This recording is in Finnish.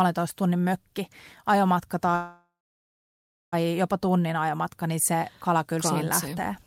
puolentoista tunnin mökki, ajomatka tai jopa tunnin ajomatka, niin se kala kyllä Kansi. siinä lähtee.